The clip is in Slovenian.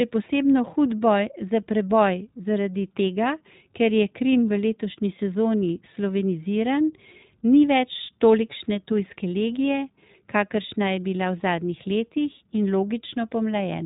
Še posebno hud boj za preboj zaradi tega, ker je Krim v letošnji sezoni sloveniziran, ni več tolikšne tujske legije, kakršna je bila v zadnjih letih, in logično pomlajen.